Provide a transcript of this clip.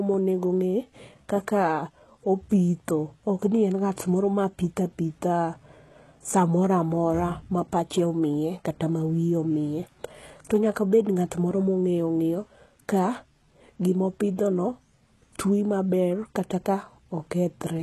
ma onego ng'e kaka ipitho ok ni en ngat moro ma pitho apitha sa moro amora ma pachhe omiye kata ma wiye omiye. To nyaka obed ng'at moro ma ong'e ng'iyo ka gi ma opidho no ti ma ber ,kata ka okethre,